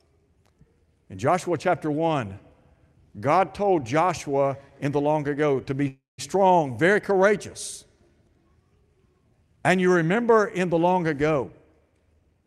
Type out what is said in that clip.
In Joshua chapter 1, God told Joshua in the long ago to be strong, very courageous. And you remember in the long ago,